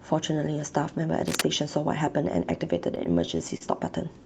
fortunately A staff member at the station saw what happened and activated the emergency stop button